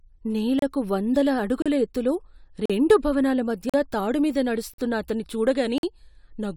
నేలకు వందల అడుగుల ఎత్తులో రెండు భవనాల మధ్య తాడు మీద నడుస్తున్న అతన్ని చూడగానే నా